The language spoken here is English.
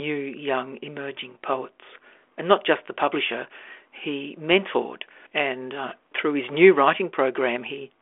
new young emerging poets. And not just the publisher, he mentored. And uh, through his new writing program, he